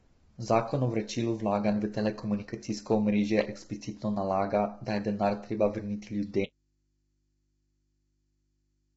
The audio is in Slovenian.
Zakon o vračilu vlaganj v telekomunikacijsko omrežje eksplicitno nalaga, da je denar treba vrniti ljudem,